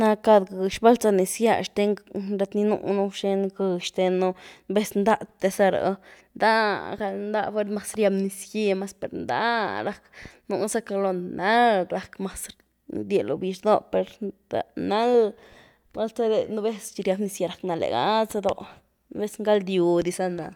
na cad gëx, val za nez-gýa xten lat nii núnu xten gëx xtennu nú vez ndáte za ry, ndá galndá, mas riab niz-gye, mas per ndáh rack, nú za calóh náld rack mas rdyew lo bix doh per nald, val zar eh nú vez txi riab nix-gye racknaldë gá za dóh nú vez ngaldyw dis za nald